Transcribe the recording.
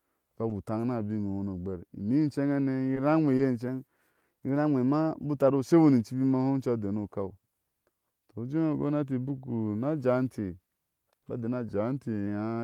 ubabu tan na a bin a ŋo nu banu u gber, imi in chenlenen irange ye inchen iraŋe ma ub ku taru u seŋo ni ichibi usunu chau denu ukau toh ujee u gounati ubaku na jawi intech ba dana jawi enteh eáá